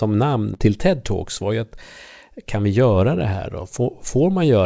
som namn till TED Talks var ju att kan vi göra det här då? Får, får man göra